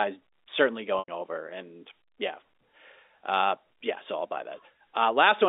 guys certainly going over and yeah. Uh yeah, so I'll buy that. Uh last one